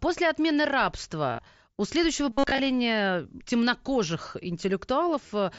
После отмены рабства у следующего поколения темнокожих интеллектуалов, э,